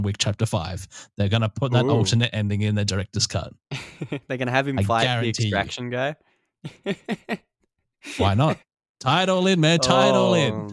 Wick Chapter Five. They're gonna put that Ooh. alternate ending in their director's cut. They're gonna have him I fight the extraction you. guy. Why not? Tie it all in, man. Tie oh, it all in.